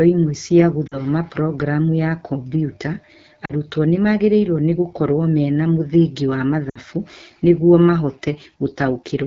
imwe cia gũthoma programu ya ko.biuta, arutwo nĩmagĩrĩirwo nĩgũkorwo mena mũthingi wa mathabu nĩguo ahote gũtaũkĩrwo